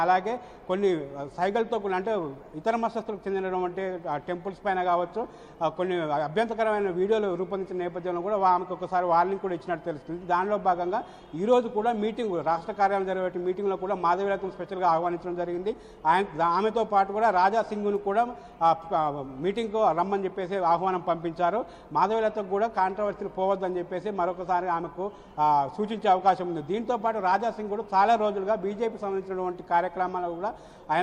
అలాగే కొన్ని సైకిల్తో కూడా అంటే ఇతర మస్తస్తులకు చెందినటువంటి టెంపుల్స్ పైన కావచ్చు కొన్ని అభ్యంతరకరమైన వీడియోలు రూపొందించిన నేపథ్యంలో కూడా ఆమెకు ఒకసారి వార్నింగ్ కూడా ఇచ్చినట్టు తెలుస్తుంది దానిలో భాగంగా ఈరోజు కూడా మీటింగ్ రాష్ట్ర కార్యాలయం జరిగే మీటింగ్లో కూడా మాధవీరత్నం స్పెషల్గా ఆహ్వానించడం జరిగింది ఆయన ఆమెతో పాటు కూడా రాజా సింగ్ను కూడా మీటింగ్కు రమ్మని చెప్పేసి ఆహ్వానం పంపించారు మాధవీలతకు కూడా కాంట్రవర్సీలు పోవద్దని చెప్పేసి మరొకసారి ఆమెకు సూచించే అవకాశం ఉంది దీంతో పాటు రాజా సింగ్ కూడా చాలా రోజులుగా బీజేపీ సంబంధించినటువంటి కార్యక్రమాలు కూడా ఆయన